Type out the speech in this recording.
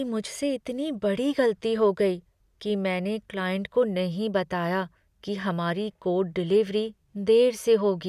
मुझसे इतनी बड़ी गलती हो गई कि मैंने क्लाइंट को नहीं बताया कि हमारी कोड डिलीवरी देर से होगी।